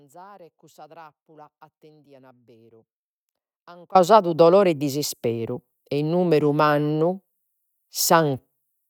iscanzare causadu dolore e disisperu e in numeru mannu